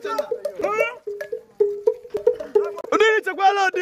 pẹ́ lóde